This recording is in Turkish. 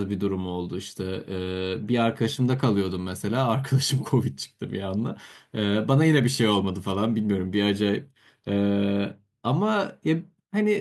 bir durum oldu işte. Ee, bir arkadaşımda kalıyordum mesela. Arkadaşım Covid çıktı bir anda. Ee, bana yine bir şey olmadı falan bilmiyorum bir acayip. Ee, ama ya, hani